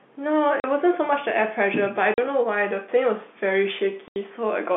no it wasn't so much the air pressure but I don't know why the plane was very shaky so I got